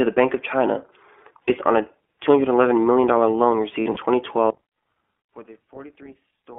the Bank of China based on a $211 million loan received in 2012 for the 43 story